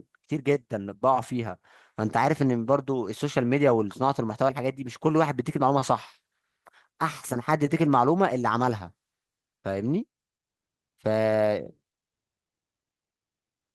كتير جدا بقع فيها فانت عارف ان برضو السوشيال ميديا وصناعه المحتوى الحاجات دي مش كل واحد بيديك المعلومه صح احسن حد يديك المعلومه اللي عملها فاهمني فيا